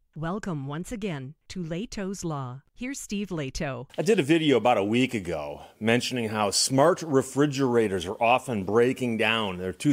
Welcome once again to Lehto's Law. Here's Steve Lehto. I did a video about a week ago mentioning how smart refrigerators are often breaking down. They're too